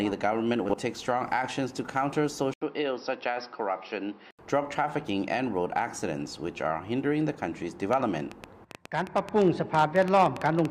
the government will take strong actions to counter social ills such as corruption, drug trafficking, and road accidents, which are hindering the country's development. การปรับปรุงสภาพแวดล้อมการลง